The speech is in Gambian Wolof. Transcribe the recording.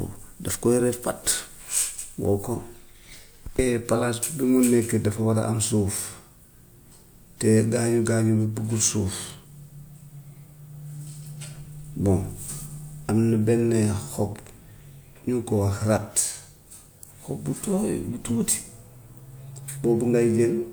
foofu, daf koy rey fatt wow koŋ te palaas bi mu nekkee dafa war a am suuf, te gaañu-gaañu bi buggut suuf. Bon am na benn yax xob ñu ngi ko wax rat, xob bu tooy bu tuuti boobu lay jël